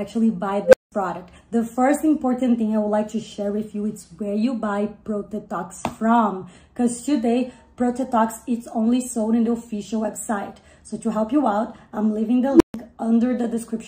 actually buy product. The first important thing I would like to share with you is where you buy ProTetox from because today ProTetox it's only sold in the official website. So to help you out, I'm leaving the link under the description